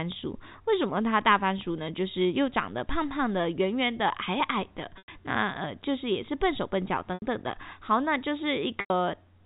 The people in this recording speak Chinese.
薯，为什么他大番薯呢？就是又长得胖胖的、圆圆的、矮矮的，那呃，就是也是笨手笨脚等等的。好，那就是一个